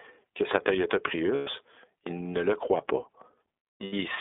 que sa Toyota Prius, il ne le croit pas. Il est